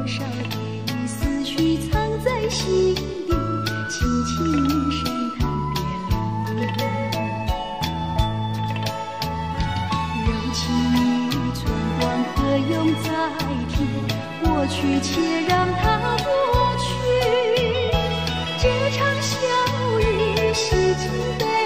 情义寸断，何用再提？过去且让。